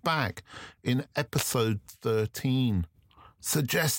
back in episode 13, suggesting